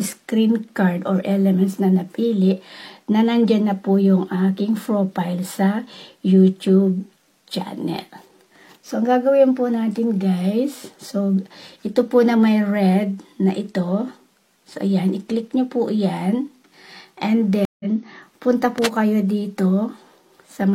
screen card or elements na napili na nandyan na po yung aking profile sa YouTube channel. So, ang gagawin po natin guys, so, ito po na may red na ito. So, ayan, i-click nyo po yan. And then, punta po kayo dito sa